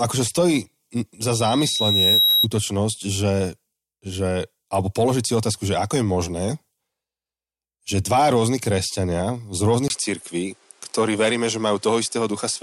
akože stojí za zámyslenie skutočnosť, že, že alebo položiť si otázku, že ako je možné, že dva rôzni kresťania z rôznych cirkví, ktorí veríme, že majú toho istého Ducha